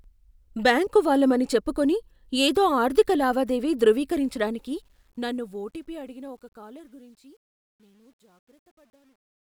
Bank వాళ్ళమని చెప్పుకొని, ఏదో ఆర్థిక లావాదేవీ ధృవీకరించడానికి నన్ను ఓటిపి అడిగిన ఒక కాలర్ గురించి నేను జాగ్రత్తపడ్డాను.